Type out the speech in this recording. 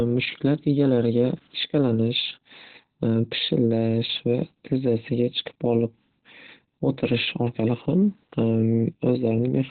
Mushuklar egalariga ishqalanish, pishillash va tizzasiga chiqib olib o‘tirish orqali ham o‘zlarini